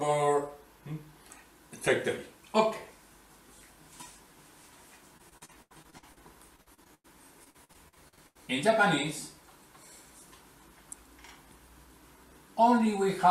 more hmm, effectively. Okay. In Japanese, only we